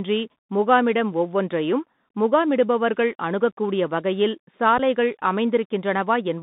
முகாமிடம் ஒவ்வொன்றையும் முகாமிடுபவர்கள் அணுகக்கூடிய வகையில் சாலைகள் அமைந்திருக்கின்றனவா